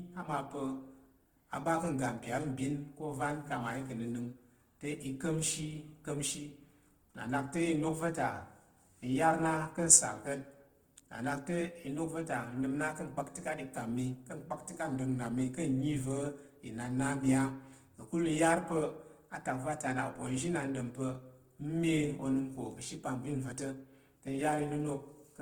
ama pa̱ a’ ka̱ ngga pyal mbin ka̱ ovan ka mmayi ka̱’ nnənəm, te i ka̱mshi yi ka̱mshi. Nna’ nakte inok va̱ ta n yar na ka̱ nsal ka̱t, nna nak te inok va ta n nam na ka̱ nkpaktəkat ikam mi, ka̱ nkpaktakat nrang nap mi ka nnyi va̱ ɪnan na’ mi a’. Ka̱kul nyar da̱ atak va ta na uponzhi nan ɗom pa̱ n’ mye onam ko kashe pambin va̱ ta̱. Ten yar, nunok